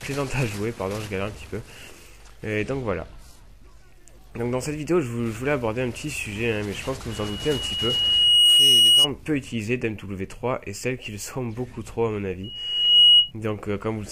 à jouer. Pardon, je galère un petit peu. Et donc voilà. Donc dans cette vidéo, je, voulais aborder un petit sujet, hein, mais je pense que vous en doutez un petit peu. C'est les armes peu utilisées d'MW3 et celles qui le sont beaucoup trop à mon avis. Donc euh, comme vous le